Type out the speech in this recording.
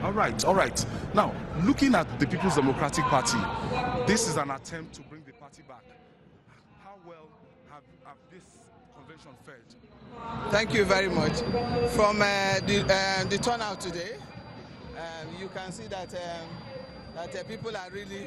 All right, all right. Now, looking at the People's Democratic Party, this is an attempt to bring the party back. How well have, have this convention fared? Thank you very much. From uh, the, uh, the, turnout today, uh, you can see that, um, that uh, people are really